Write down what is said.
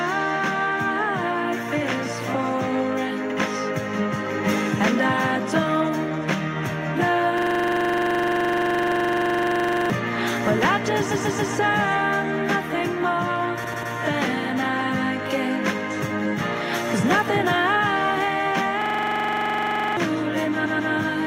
life is for rent and I don't learn well, I deserve nothing more than I get. Cause nothing I